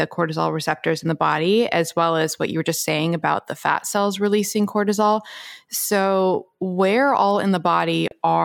cortisol receptors in the body, as well as what you were just saying about the fat cells releasing cortisol. So, where all in the body